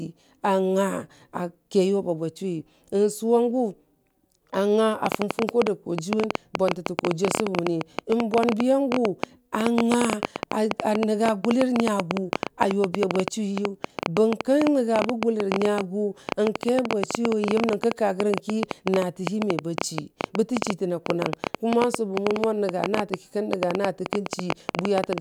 a nga a ke yʊba bechʊwiyʊ sʊwa gʊ a nga a fʊng fʊngʊrda jajiyʊng bwantətə injiyu a sʊbə məni, bwanbi a gʊ a nya "a" n nənga gʊlər nyagʊ ri yʊba bechʊwitʊyʊ bənkən nənga bə gʊlʊr nyngʊ ke bechʊwi nyəm nyənkə ka gərəng ki natə hi mə ba chii bətə chitənna kʊnang kuma sʊbəmən mo nənga natə ki kən nənga natə kajii bwiya te